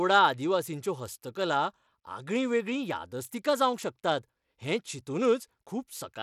तोडा आदिवासींच्यो हस्तकला आगळींवेगळीं यादस्तिकां जावंक शकतात हें चिंतूनच खूब